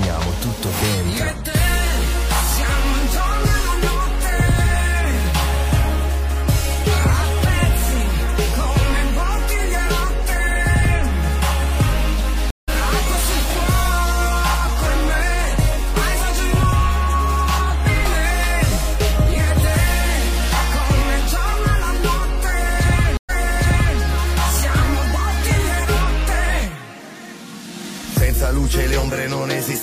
teniamo tutto dentro luce le ombre non